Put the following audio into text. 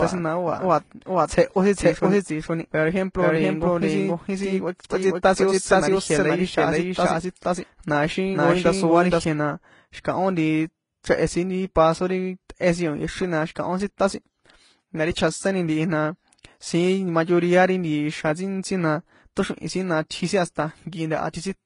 sin na ó a̱ jehó ó a̱ tsjehŏ sin tsixroni por ejemplo nkojin sin ti kue kꞌuĕtsintan sin ósé na ri ijie na í xitjaha tsítan sin na ixi nkojin ndasoa ri ijie na xi̱kahón chréhe̱ sin ri paso ri tꞌé sin o̱ nkexrin na xi̱kahón tsítan sin na ri chjaséni ntihi na siín mayoría ri xjan ntsíntsí na tóxrihi̱n sin na tji sin hasta ijnki ntaha tjitsitan